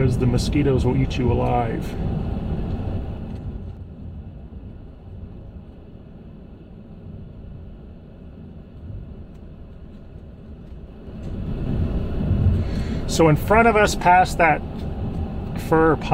the mosquitoes will eat you alive. So in front of us, past that fir